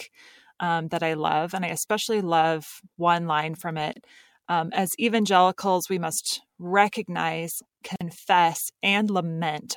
um, that I love. And I especially love one line from it. Um, As evangelicals, we must recognize, confess, and lament